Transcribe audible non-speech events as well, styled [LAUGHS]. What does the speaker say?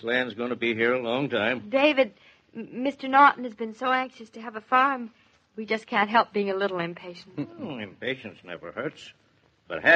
land's going to be here a long time. David, Mr. Naughton has been so anxious to have a farm, we just can't help being a little impatient. [LAUGHS] oh, impatience never hurts, but